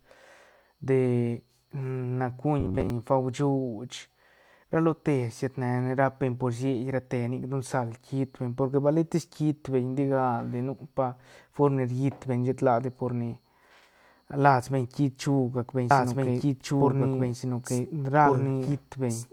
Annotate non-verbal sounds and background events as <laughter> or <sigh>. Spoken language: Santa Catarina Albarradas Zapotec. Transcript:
de <hesitation> nac guñbeñ bau shuuch ra lo te sied ne ne rap beñ por SIEI ra te nic don sal kiit beñ porque ba li tis kiit beñ di gal di nu pa form ni riit beñ shet la di por ni las beñ kiit chu gac beñ si no que por ni ral riit beñ